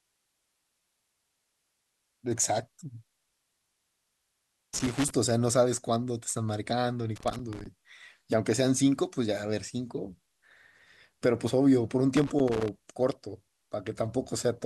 Exacto. Sí, justo, o sea, no sabes cuándo te están marcando ni cuándo. güey. Y aunque sean cinco, pues ya, a ver, cinco. Pero pues obvio, por un tiempo corto, para que tampoco sea